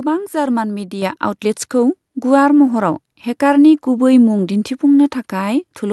गोबां German media आउटलेट्सखौ गुवार महराव हेकारनि गुबै मुं दिन्थिफुंनो थाखाय